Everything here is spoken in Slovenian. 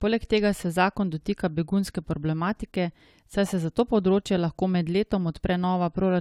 Poleg tega se zakon dotika begunske problematike, saj se za to področje lahko med letom odpre nova